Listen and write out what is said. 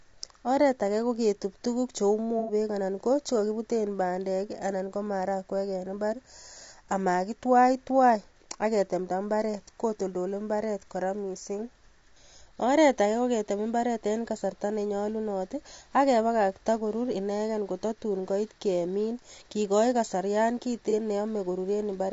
Oret age ko ketub tuguuk cheu moobek anan ko chekokibuten bandek I anan ko maharagwek en imbar amakitwaitwai akitembta mbaret kotoltole imbaret inguno missing. Oretage koketem imbaret en kasarta nenyolunot ak kebakaktaa korur inegen kototun koit kemin kikoi kasarian kiten neome koruren imbaaret